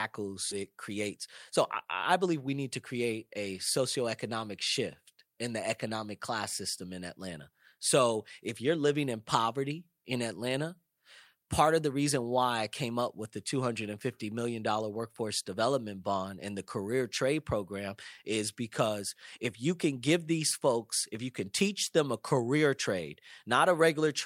tackles it creates. So I, I believe we need to create a socioeconomic shift in the economic class system in Atlanta. So if you're living in poverty in Atlanta, part of the reason why I came up with the $250 million workforce development bond and the career trade program is because if you can give these folks, if you can teach them a career trade, not a regular